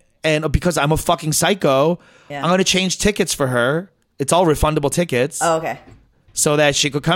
and because I'm a fucking psycho, yeah. I'm gonna change tickets for her. It's all refundable tickets. Oh, okay. So that she could come